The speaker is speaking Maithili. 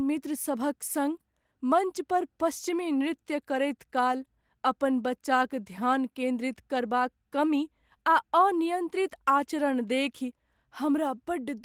मित्र सभक संग मञ्च पर पश्चिमी नृत्य करैत काल अपन बच्चाक ध्यान केन्द्रित करबाक कमी आ अनियंत्रित आचरण देखि हमरा बड्ड